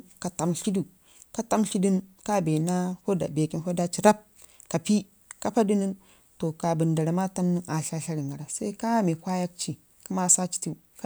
ka tantlidu, ka tantlidu nən kabena bekin poda ci rrab ka pii ka pada nən kabən nda ram, ma tam nən aa tlaatlawən gara sai kame kwayak ci kə massa tunu